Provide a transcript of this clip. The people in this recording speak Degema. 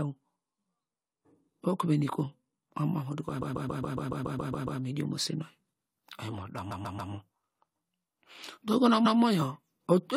okuveni kom omo yor mo mo duko ma mu idiomosen nu oyi, oyi mo domo dor oho nu omor yaw,